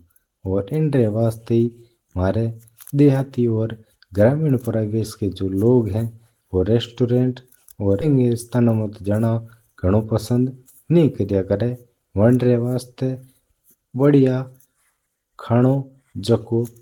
और इन वास्ता ही जो म्हारा ग्रामीण परिवेश का लोग है रेस्टोरेंट और मेहंगी जगह जावनो ज्यादो पसंद तो करा ही कोनी। वानरा वास्ता जको खानो